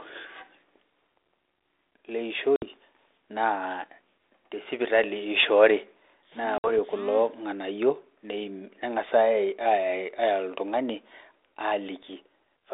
leishoi naa tesipitali ishoori, naa ore kulo ng'anayio neng'asai aliki oltung'ani